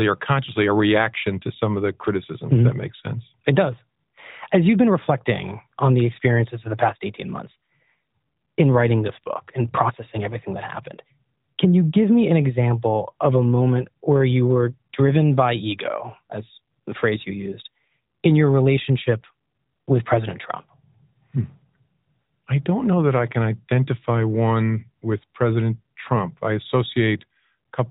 or consciously, a reaction to some of the criticism, mm-hmm. if that makes sense. It does. As you've been reflecting on the experiences of the past 18 months in writing this book and processing everything that happened, can you give me an example of a moment where you were driven by ego, as the phrase you used, in your relationship with President Trump? Hmm. I don't know that I can identify one with President Trump. I associate a couple